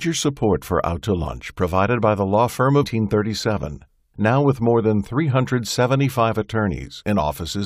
support for Out to Lunch provided by the law firm of 1937, now with more than 375 attorneys in offices